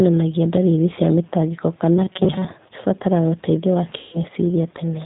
cionanagia ndariri cia mĩtangĩko kana kĩeha cibataraga ũteithio wa kĩmeciria tene.